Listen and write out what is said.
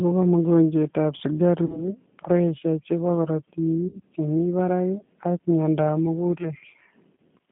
agobaa mogonjwet ab sukaruk pressure chebaa korotik chemii baraak ak monyadap mugulel